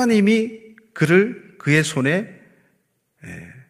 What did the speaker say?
하나님이 그를 그의 손에 예,